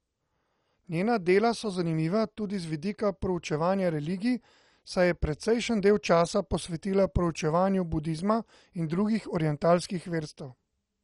Njena dela so zanimiva tudi z vidika preučevanja religij, saj je precejšen del časa posvetila preučevanju budizma in drugih orientalskih verstev.